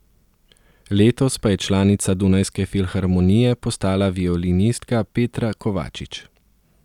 Letos pa je članica Dunajske filharmonije postala violinistka Petra Kovačič.